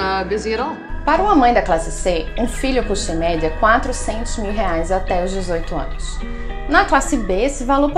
uh, busy at all. Para uma mãe da classe C, um filho custa em média 400 mil reais até os 18 anos. Na classe B, esse valor